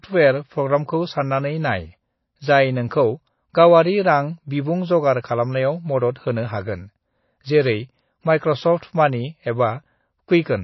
Software प्रग्रामखौ साननानै नाय जाय नोंखौ गावारि रां बिबुं जगार खालामनायाव मदद होनो हागोन, जेरै माइक्र'सफ्ट मानी एबा क्विकन।"